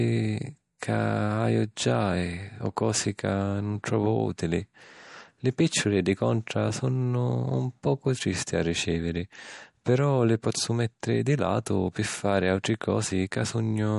ca haju già o cosi ca nun trovu ùtili. Li pìcciuli, di contra, sunnu un poco tristi a ricìviri, però li pozzu mèttiri di latu pi fari àutri cosi ca sugnu